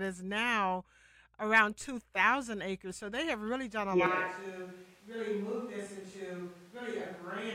is now around 2,000 acres. So they have really done a yes. lot to really move this into really a grand,